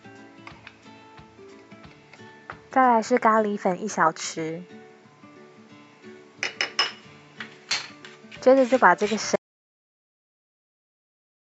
再来是咖喱粉一小匙，接着就把这个神